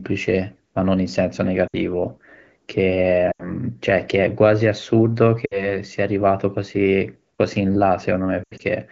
semplice, ma non in senso negativo, che, mm, cioè, che è quasi assurdo che sia arrivato così, così in là, secondo me, perché